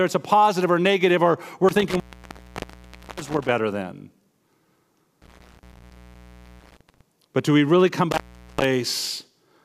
it's a positive or negative, or we're better than. But do we really come place